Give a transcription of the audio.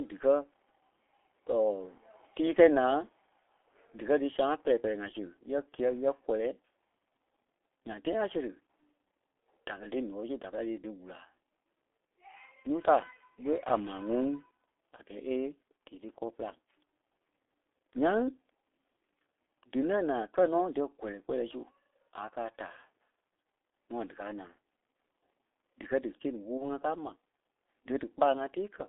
dikɛ or tii kɛ̂i naa dikɛ dí sãa pɛpɛlɛɛ ŋai si yɛɛ kîyɛŋ yɛɛ kɔlɛ. Nyaŋ tãi a séri da kɛ̀ lii nɔɔi su dí pâi lii di gula. nuu da ɓé a maa ŋuŋ gɛɛ é díi ti kɔɔ pîlaŋ. Ńyaŋ dí ŋaŋ naa kɛ́ nɔ díyɛɛ kɔlɛ-kɔ́lɛ su a káa a taa, nûa dikaa naa. Dikɛ dí gîe ni woo ŋaa kaa ma, di dí kpalaŋ-ŋai tii kɛ̀